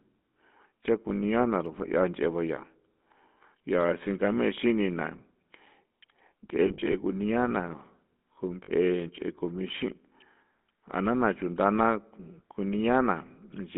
ncha kunia na rufayia nchebayia ya xingamexin nina kꞌenchꞌe kuníana junkꞌe nche k ixin jaanana chunda na naa kunia na ncha